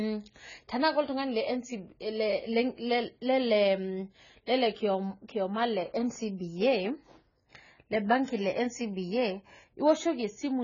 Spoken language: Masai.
tana ka oltau le ncba le le lelelioma le ncba le banki le ncba nioshoki esimu